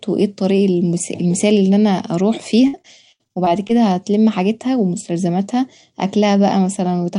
وايه الطريق المثالي ان انا اروح فيها وبعد كدا هتلم حاجتها ومستلزماتها أكلها بقي مثلا وتاخد